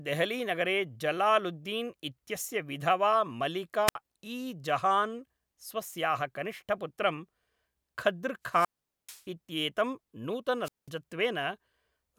देहलीनगरे जलालुद्दीन् इत्यस्य विधवा मलिका ई जहान् स्वस्याः कनिष्ठपुत्रं खद्र् इत्येतं नूतनराजत्वेन,